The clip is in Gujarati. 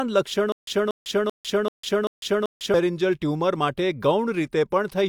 લક્ષણો નેસોફેરિંજલ ટ્યુમર માટે ગૌણ રીતે પણ થઈ